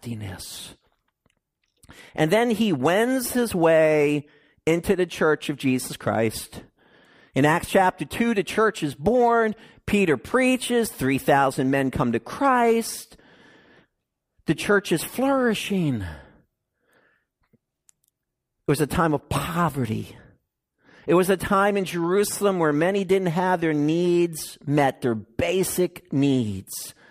craftiness. And then he wends his way into the church of Jesus Christ. In Acts chapter 2, the church is born. Peter preaches. 3,000 men come to Christ. The church is flourishing. It was a time of poverty. It was a time in Jerusalem where many didn't have their needs met, their basic needs.